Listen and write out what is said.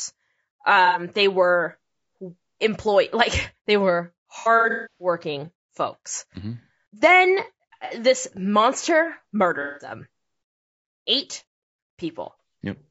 Um they were employed like they were hard working folks. Mm-hmm. Then uh, this monster murders them. 8 people.